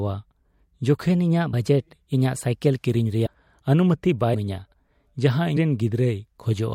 ᱡᱚᱠᱷᱮᱱ ᱤᱧᱟᱹᱜ ᱵᱟᱡᱮᱴ ᱤᱧᱚᱱᱟ ᱥᱟᱭᱠᱤᱞ ᱠᱤᱨᱤᱧ ᱨᱮᱭᱟᱜ ᱚᱱᱩᱢᱚᱛᱤ ᱵᱟᱭ ᱤᱢᱟᱹᱧᱟᱹ ᱡᱟᱦᱟᱸ ᱤᱧᱨᱮᱱ ᱜᱤᱫᱨᱟᱹᱭ ᱠᱷᱚᱡᱚᱜᱼᱟ